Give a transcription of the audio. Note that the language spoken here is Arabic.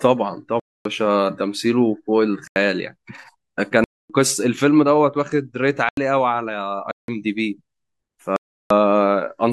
طبعا طبعا باشا تمثيله فوق الخيال يعني كان القص الفيلم دوت واخد ريت عالي قوي على ام دي بي فانصحك